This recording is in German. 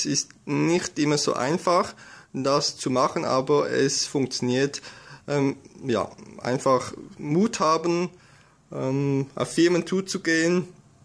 ist nicht immer so einfach, das zu machen, aber es funktioniert. Ähm, ja, einfach Mut haben, ähm, auf Firmen zuzugehen,